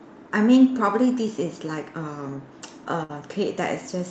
I mean probably this is like err err kid that is just